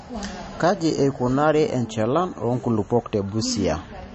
Kaji eikunari enchalan oonkulupuok te Busia.